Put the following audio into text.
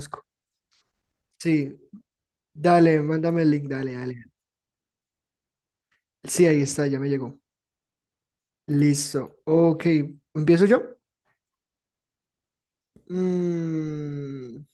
conozco. Sí, dale, mándame el link, dale, dale. Sí, ahí está, ya me llegó. Listo. Ok, ¿empiezo yo? Mm,